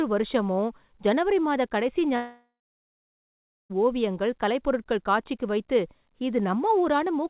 வருஷமும் ஜனவரி மாத கடைசி ஓவியங்கள், கலைப் பொருட்கள் காட்சிக்குவைத்து இது நம்ம ஊரான்னு